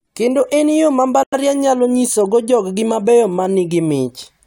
Kendo en yo ma mbalariany nyalo nyisogo joggi mabeyo ma nigi mich.